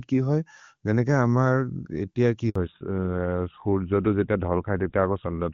कि होइ? गेनिके अमर् एति है कि होइ, सुर्जोदु जित धल्खै जित अग सन्दतो